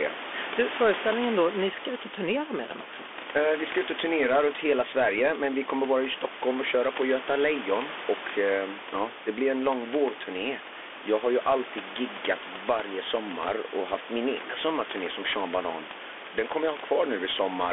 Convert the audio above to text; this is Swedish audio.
Du, föreställningen då, ni ska ut och turnera med den också? Eh, vi ska ut och turnera runt hela Sverige men vi kommer vara i Stockholm och köra på Göta Lejon. Och eh, ja, det blir en lång vårturné. Jag har ju alltid giggat varje sommar och haft min egna sommarturné som Sean Banan. Den kommer jag ha kvar nu i sommar